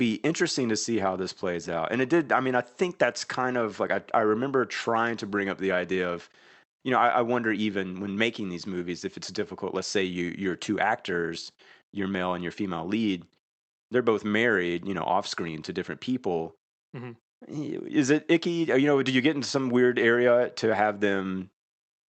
be interesting to see how this plays out. And it did. I mean, I think that's kind of like I, I remember trying to bring up the idea of, you know, I, I, wonder even when making these movies if it's difficult. Let's say you your two actors, your male and your female lead, they're both married, you know, off screen to different people. Mm-hmm. Is it icky? You know, do you get into some weird area to have them